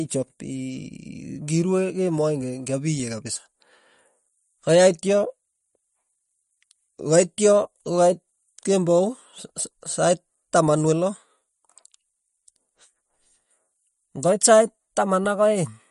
inyaichap ii ng'irue kemoi ing'en kyapie kapisa, ko yaitya kokait kembou sait taman welo, ng'oit sait taman akaeng'